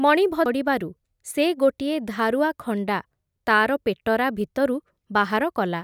ମଣିଭଦ୍ର ଶୋଇପଡ଼ିବାରୁ, ସେ ଗୋଟିଏ ଧାରୁଆ ଖଣ୍ଡା, ତା’ର ପେଟରା ଭିତରୁ ବାହାର କଲା ।